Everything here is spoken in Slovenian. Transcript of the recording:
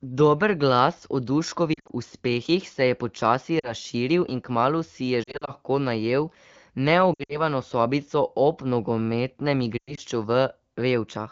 Dober glas o Duškovih uspehih se je počasi razširil, in kmalu si je že lahko najel neogrevano sobico ob nogometnem igrišču v Vevčah.